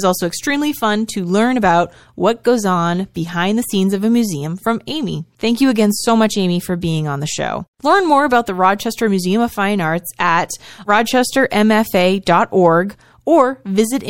also extremely fun to learn about what goes on behind the scenes of a museum from Amy. Thank you again so much, Amy, for being on the show. Learn more about the Rochester Museum of Fine Arts at rochestermfa.org or visit